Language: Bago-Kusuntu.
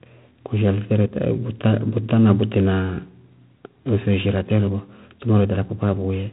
kɔŋjelastɛɛrɩí, bʋtá- bʋtá na bʋtɩ na reefrijiraatɛɛrɩ bɔɔ, tʋmʋrɛ darɩkpákpáá bʋʋyɛ,